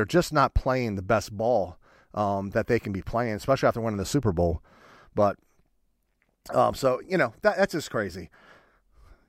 they're just not playing the best ball um, that they can be playing, especially after winning the Super Bowl. But um, so you know that, that's just crazy.